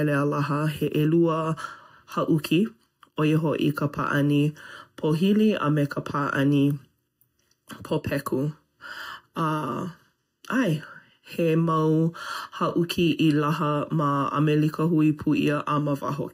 hele a laha he ʻelua hāʻuki. ʻO ia hoʻi ka pāʻani pōhili a me ka pāʻani pōpeku. A…ʻae he mau hāʻuki i laha ma ʻAmelika Hui Pū ʻIa a ma waho